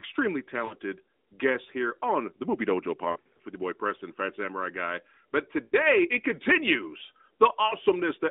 extremely talented guests here on the Movie Dojo podcast with your boy Preston, Phat Samurai Guy. But today it continues. The awesomeness, the